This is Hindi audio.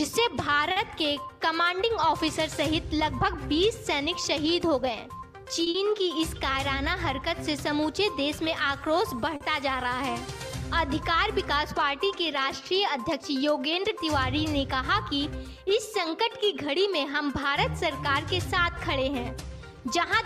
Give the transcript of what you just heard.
जिससे भारत के कमांडिंग ऑफिसर सहित लगभग 20 सैनिक शहीद हो गए चीन की इस कायराना हरकत से समूचे देश में आक्रोश बढ़ता जा रहा है अधिकार विकास पार्टी के राष्ट्रीय अध्यक्ष योगेंद्र तिवारी ने कहा कि इस संकट की घड़ी में हम भारत सरकार के साथ खड़े हैं जहां